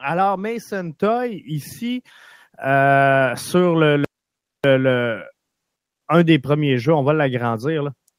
Alors, Mason Toy, ici, euh, sur le, un des premiers jeux, on va l'agrandir. là.